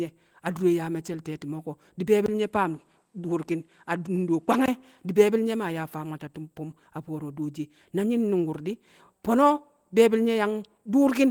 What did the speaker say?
nye̱ adure yaa me̱cce̱l te̱ti̱me̱ ko̱, di̱ be̱e̱bi̱l nye̱ faam dṵṵrki̱n a nunde kwange̱, di̱ be̱e̱bi̱l nye̱ ma nyaa faam mwatati̱n fu̱m a fo̱o̱ro̱ dooshi e̱ na nyi̱ nnṵngku̱r di̱ fo̱no̱ be̱e̱bi̱l nye̱ yang dṵṵrki̱n